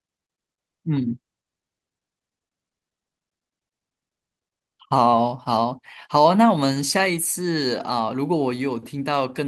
嗯好好好啊，那我们下一次啊，如果我有听到更